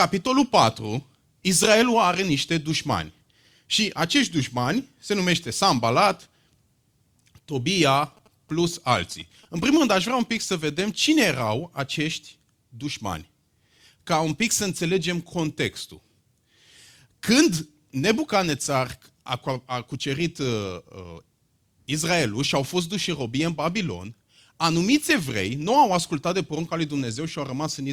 capitolul 4, Israelul are niște dușmani. Și acești dușmani se numește Sambalat, Tobia plus alții. În primul rând, aș vrea un pic să vedem cine erau acești dușmani. Ca un pic să înțelegem contextul. Când Nebucanețar a cucerit uh, uh, Israelul și au fost duși robie în Babilon, anumiți evrei nu au ascultat de porunca lui Dumnezeu și au rămas în